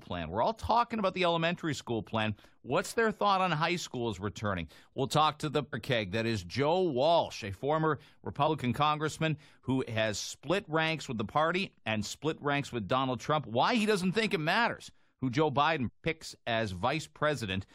plan? We're all talking about the elementary school plan. What's their thought on high schools returning? We'll talk to the keg that is Joe Walsh, a former Republican congressman who has split ranks with the party and split ranks with Donald Trump. Why he doesn't think it matters who Joe Biden picks as vice president